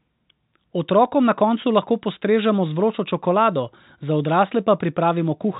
Otrokom na koncu lahko postrežemo z vročo čokolado, za odrasle pa pripravimo